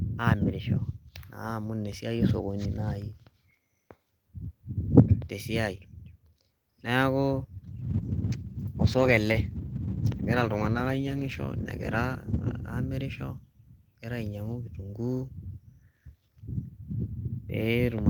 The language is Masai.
aamirisho, naa amuu ina esiai osokoni naaji tesiai. Neaku osoko ele egira iltunganak aamirisho negira ainyiangisho, egira ainyiangu inkuk pee etumoki